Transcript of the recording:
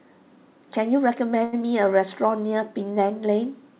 can you recommend me a restaurant near Penang Lane